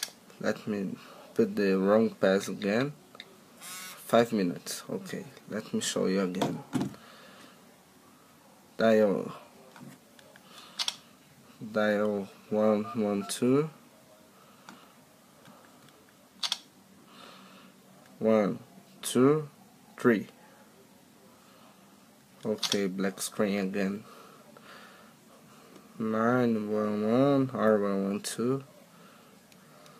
let me put the wrong pass again five minutes okay let me show you again dial dial one one two one two three okay black screen again 911 R 112